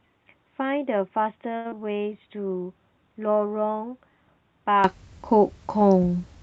find the fastest way to Lorong Bekukong